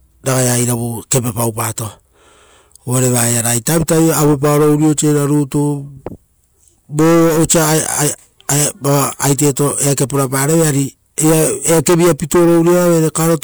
oiso iravua ragai kepa pau pato. Uvare vaia ragai tavitavi, aue paoro urio sera rutu. Vo osa aiteto eake purapare vere airi, ari eake via pituoro uriora vere, karotoa